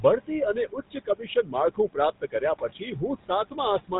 બઢતી અને ઉચ્ચ કમિશન માળખું પ્રાપ્ત કર્યા પછી, હું સાતમા આસમાને